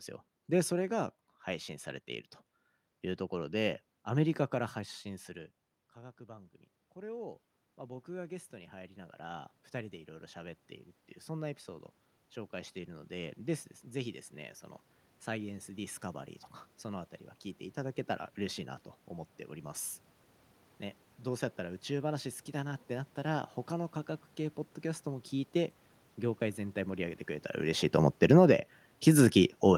すよ。で、それが配信されているというところで、アメリカから発信する科学番組、これを、まあ、僕がゲストに入りながら、2人でいろいろ喋っているっていう、そんなエピソードを紹介しているので、ですですぜひですね、その、サイエンスディスカバリーとか、そのあたりは聞いていただけたら嬉しいなと思っております。ね、どうせやったら宇宙話好きだなってなったら、他の科学系ポッドキャストも聞いて、業界全体盛り上げてくれたら嬉しいと思ってるので、き続き応